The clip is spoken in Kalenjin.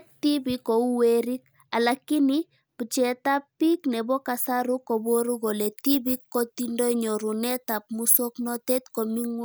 tibi kou werik. Alakini bjeetab bik nebo kasaru koboru kole tibik kotindoi nyuronetab muswoknotet komi